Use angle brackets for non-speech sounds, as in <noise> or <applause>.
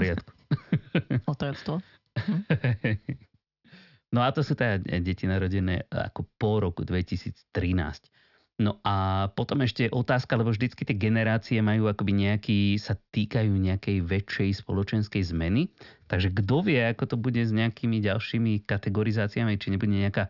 poriadku. <laughs> Otroctvo. no a to sú teda deti narodené ako po roku 2013. No a potom ešte otázka, lebo vždycky tie generácie majú akoby nejaký, sa týkajú nejakej väčšej spoločenskej zmeny. Takže kto vie, ako to bude s nejakými ďalšími kategorizáciami, či nebude nejaká